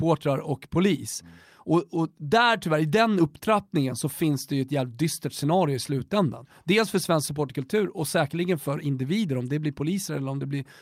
supportrar och polis. Mm. Och, och, där tyvärr, i den upptrappningen så finns det ju ett jävligt dystert scenario i slutändan. Dels för svensk supporterkultur och säkerligen för individer, om det blir poliser eller om det blir